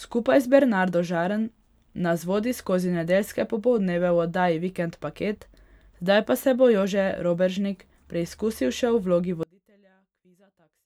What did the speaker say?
Skupaj z Bernardo Žarn nas vodi skozi nedeljske popoldneve v oddaji Vikend paket, zdaj pa se bo Jože Robežnik preizkusil še v vlogi voditelja kviza Taksi.